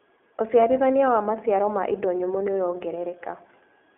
ũciarithania wa maciaro ma indo nyũmũ nĩũrongerereka.